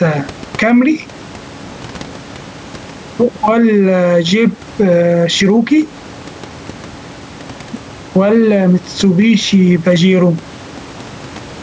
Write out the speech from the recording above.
كامري ولا جيب آه، شيروكي ولا ميتسوبيشي باجيرو